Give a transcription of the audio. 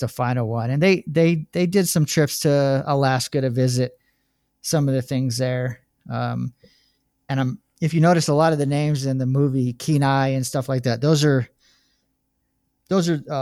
the final one, and they they they did some trips to Alaska to visit some of the things there. Um, and I'm if you notice a lot of the names in the movie Kenai and stuff like that, those are those are